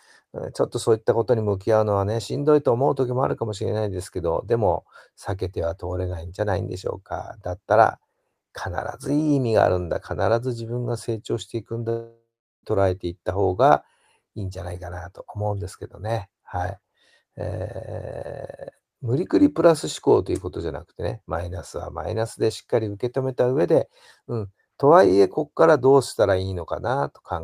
ちょっとそういったことに向き合うのはね、しんどいと思う時もあるかもしれないですけど、でも避けては通れないんじゃないんでしょうか。だったら、必ずいい意味があるんだ。必ず自分が成長していくんだ捉えていった方がいいんじゃないかなと思うんですけどね。はい。えー無理くりプラス思考ということじゃなくてね、マイナスはマイナスでしっかり受け止めた上で、うん、とはいえ、ここからどうしたらいいのかなと考